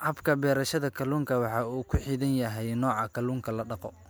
Habka beerashada kalluunka waxa uu ku xidhan yahay nooca kalluunka la dhaqo.